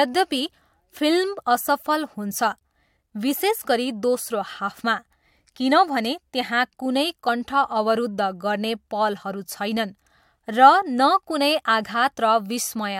यद्यपि, फिल्म असफल हुन्छ, विशेष गरी दोस्रो हाफमा, किनभने त्यहाँ कुनै कण्ठ अवरुद्ध गर्ने पलहरू छैनन् र न कुनै आघात र विस्मय